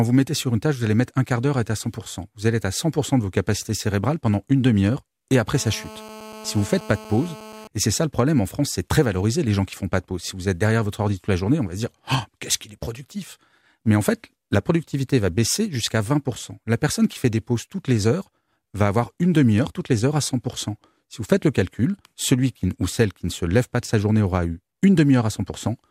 vous mettez sur une tâche, vous allez mettre un quart d'heure à être à 100%. Vous allez être à 100% de vos capacités cérébrales pendant une demi-heure et après sa chute. Si vous ne faites pas de pause, et c'est ça le problème en France, c'est très valorisé les gens qui font pas de pause. Si vous êtes derrière votre ordi toute la journée, on va se dire oh, qu'est-ce qu'il est productif Mais en fait, la productivité va baisser jusqu'à 20%. La personne qui fait des pauses toutes les heures va avoir une demi-heure toutes les heures à 100%. Si vous faites le calcul, celui qui, ou celle qui ne se lève pas de sa journée aura eu une demi-heure à 100%,